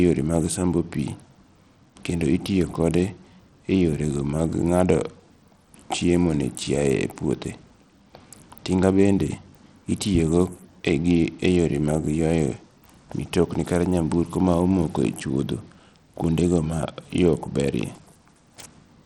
e yorego mag sombo pi kendo itiyo kode e yorego mag nga'do chiemo ne chiaye e puothe, tinga bende itiyogo e yore mag ywayo mitokni kata nyamburko ma omoko e chuotho kuondego ma yo okberie.